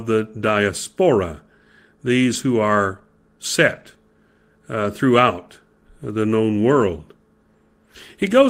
the diaspora, these who are set uh, throughout the known world. He goes